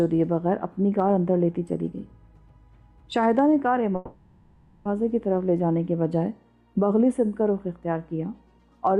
दिए बगैर अपनी कार अंदर लेती चली गई शाहिदा ने कार इमारत दरवाजे की तरफ ले जाने के बजाय बगली सिम का रुख इख्तियार किया और